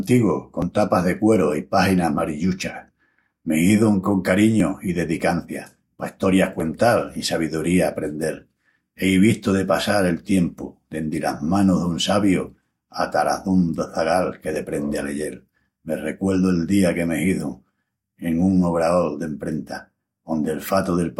antígu, con tapas de cueru i páginas marilluchas. Me hizun con cariñu i dedicancia, pa estorias cuental i sabiduría aprendel. Ei vistu de passal el tiempu, dendi las manus dun sabiu hata las dun zagal que deprendi a leyel. Me recuerdu'l día que me hizun, en un obraol d'emprenta, ondi'l fatu del